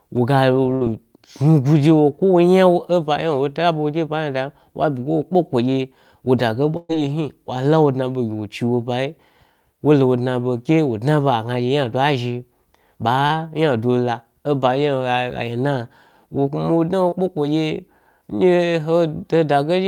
woga lo wo wolu snugu e woyi, ko wo ynawo ebaɗye wo le taba wo de bahna da m, wa ɗye wo dagai bwari ɗye hni, wa lawo dna be, ɗyewo chi wo ba ye, wo la wo dna ɓe ke wo dna eba agna ɗya ynado azhi ba ynado la e baɗye’o a, a, ina-wogna wo dna wo kpeko ɗye-ndye he, he dagai